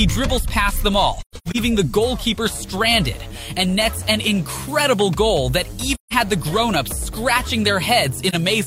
He dribbles past them all, leaving the goalkeeper stranded, and nets an incredible goal that even had the grown ups scratching their heads in